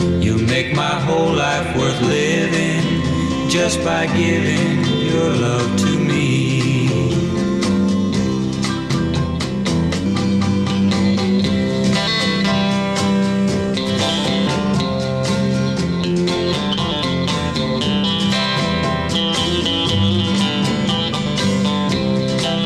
you'll make my whole life worth living just by giving your love to me.